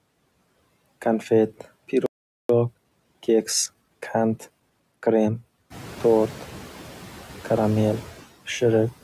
konfet, pirog, keks, qand, krem, tort, karamel, pishiriq,